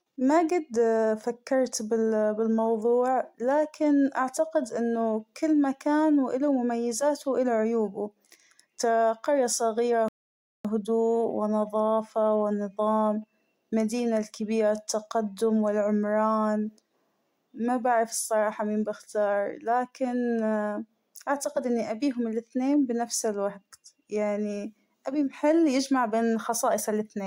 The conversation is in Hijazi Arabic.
ما جت فكرت بال - بالموضوع ، لكن أعتقد أنه كل مكان وإله مميزاته وإله عيوبه ، ترى قرية صغيرة هدوء ونظافة ونظام ، المدينة الكبيرة التقدم والعمران ، ما بعرف الصراحة مين بختار ، لكن ااا أعتقد إنى أبيهم الأثنين بنفس الوقت ، يعنى أبى محل يجمع بين خصائص الاثنين.